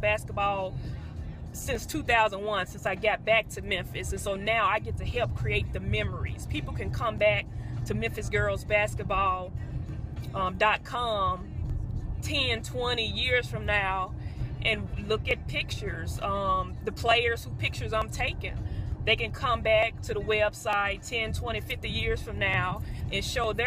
basketball since 2001, since I got back to Memphis. And so now I get to help create the memories. People can come back to Memphis girls um, .com 10, 20 years from now and look at pictures, um, the players who pictures I'm taking they can come back to the website 10, 20, 50 years from now and show their